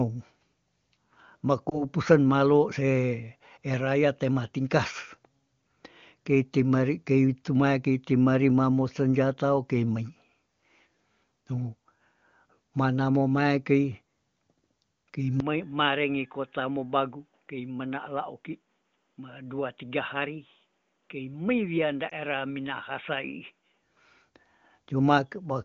mekou pusen malo se erayat tematingkas kei timeri kei witumaya keiti mari mamo senjata okeimei tung mana mo maya kei- kei mei marenge kotamobagu kei menala oki medua tiga hari kei mewian daerah minahasaiih cuma ke boki